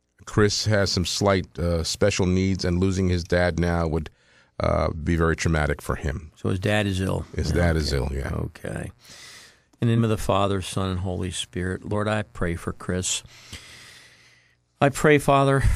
Chris has some slight uh, special needs, and losing his dad now would uh, be very traumatic for him. So his dad is ill. His dad okay. is ill, yeah. Okay. In the of the Father, Son, and Holy Spirit, Lord, I pray for Chris. I pray, Father, for